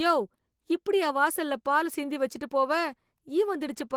யோவ், இப்படியா வாசல்ல பாலை சிந்தி வெச்சுட்டு போவ? ஈ வந்துடுச்சு